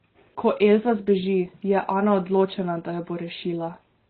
Ko Elza zbeži, je Ana odločena, da jo bo rešila ...